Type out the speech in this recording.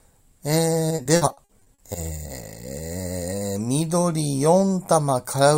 えー、では、えー、緑4玉空